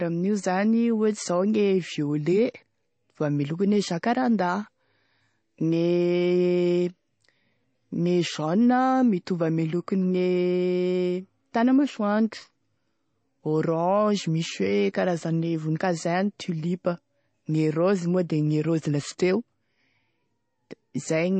amin'io zany, ohatry zao gne violet mitovy ame lokone jacaranda, gne gne jaune mitovy ame lokogne tanamasoandro, orange misy hoe karazany e voninkazo zay agny tulipa, gne rose moa da gne rose lasteo, da izay